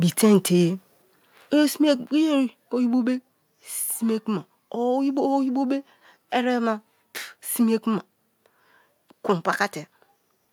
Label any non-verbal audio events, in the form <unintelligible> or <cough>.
tein te ye <unintelligible> i oyibo be sime kuma, or oyibo be erebo ma sime kuma, or oyibo be erebo ma <noise> sime kuma kun pakate